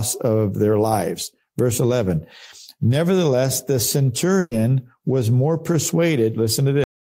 of their lives. Verse 11. Nevertheless, the centurion was more persuaded, listen to this,